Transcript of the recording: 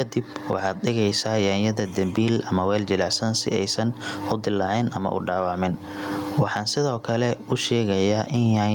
Kadib waxaad dhigeysaa yaanyada dambiil ama weel jilicsan si aysan u dilaacin ama u dhaawacmin. Waxaan sidoo kale u sheegayaa in